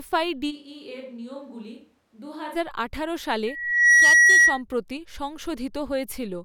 FIDE এর নিয়মগুলি দু হাজার আঠারো সালে সবচেয়ে সম্প্রতি সংশোধিত হয়েছিল।